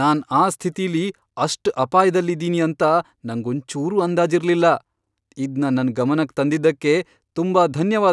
ನಾನ್ ಆ ಸ್ಥಿತಿಲಿ ಅಷ್ಟ್ ಅಪಾಯ್ದಲ್ಲಿದೀನಿ ಅಂತ ನಂಗೊಂಚೂರೂ ಅಂದಾಜಿರ್ಲಿಲ್ಲ. ಇದ್ನ ನನ್ ಗಮನಕ್ ತಂದಿದ್ದಕ್ಕೆ ತುಂಬಾ ಧನ್ಯವಾದ,